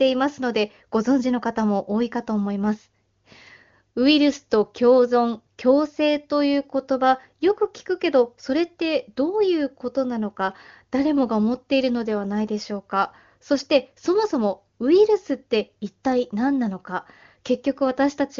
ていますのでご存知の方も多いかと思います。ウイルスと共存、共生という言葉よく聞くけどそれってどういうことなのか誰もが思っているのではないでしょうか。そしてそもそもウイルスって一体何なのか結局私たち